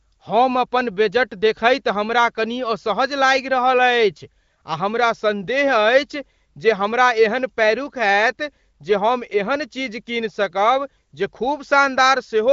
अपन बजट देखैत हमरा कनि असहज लागि रहल अछि आ हमरा सन्देह अछि जे हमरा एहन पैरूख हैत जे हम एहन चीज कीन सकब जे खूब शानदार सेहो